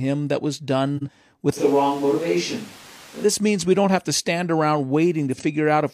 Him that was done with the wrong motivation. this means we don't have to stand around waiting to figure out if